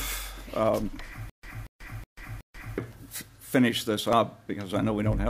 of, um, to finish this up because I know we don't have